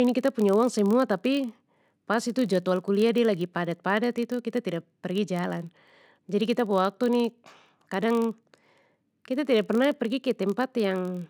kita punya uang semua tapi pas itu jadwal kuliah de lagi padat padat itu kita tida pergi jalan, jadi kita pu waktu ni kadang, kita tida pernah pergi ke tempat yang,